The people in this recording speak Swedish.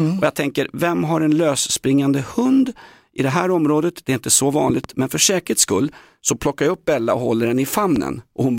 Mm. Och jag tänker, vem har en lösspringande hund i det här området? Det är inte så vanligt, men för säkerhets skull så plockar jag upp Bella och håller den i famnen. Och hon